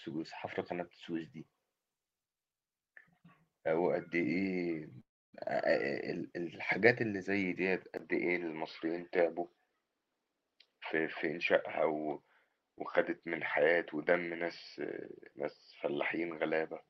السويس حفر قناة السويس دي او قد ايه آه، ال- الحاجات اللي زي ديت قد ايه المصريين تعبوا في في إنشائها و... وخدت من حياة ودم ناس ناس فلاحين غلابة